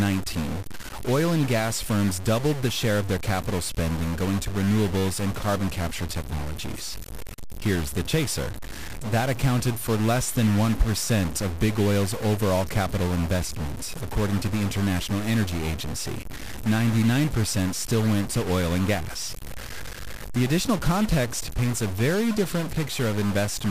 2019, oil and gas firms doubled the share of their capital spending going to renewables and carbon capture technologies. Here's the chaser that accounted for less than 1% of big oil's overall capital investment, according to the International Energy Agency. 99% still went to oil and gas. The additional context paints a very different picture of investments